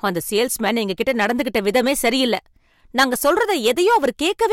அந்த சேல்ஸ்மேன் எங்ககிட்ட நடந்துகிட்ட விதமே சரியில்ல, நாங்க சொல்றத எதையும் அவரு கேக்கவே